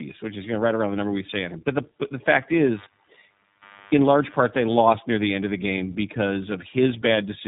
which is you know right around the number we say on him. But the but the fact is, in large part, they lost near the end of the game because of his bad